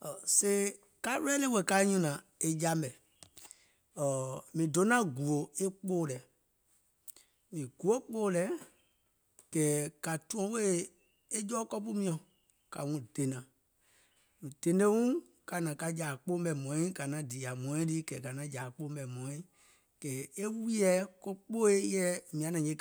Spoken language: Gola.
Sèè ka ready ka nyùnȧŋ e ja mɛ̀, mìŋ donȧŋ gùò e kpoò lɛ, mìŋ guo kpoò lɛ, kɛ̀ kȧ tùȧŋ wèè jɔɔ kɔpù miɔ̀ŋ, kȧ wuŋ dènȧŋ, mìŋ dènè wuŋ ka hnȧŋ ka jȧȧ kpoò mɛ̀ hmɔ̀ɔ̀iŋ kȧ naȧŋ dììyȧ hmɔ̀ɔ̀ɛŋ lii kɛ̀ kà naȧŋ jȧȧ kpoò mɛ̀ hmɔ̀ɔ̀iŋ, kɛ̀ e wùìyèɛ ko kpoòi e yèɛ mìŋ yaȧ naȧŋ hinie